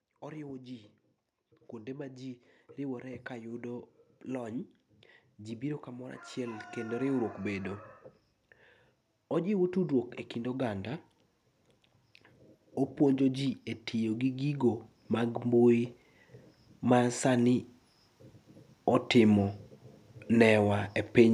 oriwo ji kuonde ma ji riwore kayudo lony, ji biro kamoro achiel kendo riwruok bedo. Ojiwo tudruok e kind oganda, opuonjo ji e tiyo gi gigo mag mbui ma sani otimo newa e piny